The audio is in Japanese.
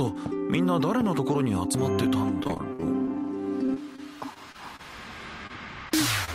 とみんな誰のところに集まってたんだろう